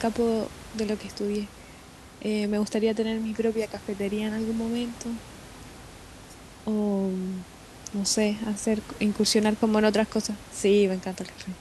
campo de lo que estudié. Eh, me gustaría tener mi propia cafetería en algún momento o, no sé, hacer, incursionar como en otras cosas. Sí, me encanta el café.